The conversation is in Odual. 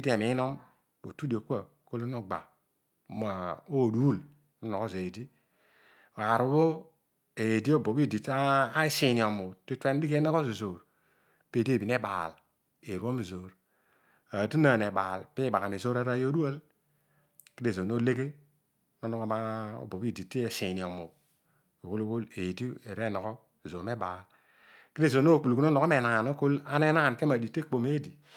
eedi emiin lotol keso bho noghaiy amuduul no nogho zeedi aar obho edi obobho idi tesiinium tetu edighi enogho zoor peedi ebhin ebaal eru enogh zoor. Aadon ebaal ziibagham arooy odual kedio ezor no leghe nonogho mo bobho idi tesi esiniom o ughol eedi eru enogho mebaal kedio ezoor nookpulughu no nogho menaan no kolwa ana enaan aru adigh tekpom eedi